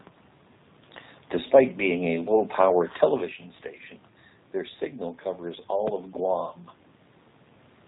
Despite being a low-power television station, their signal covers all of Guam.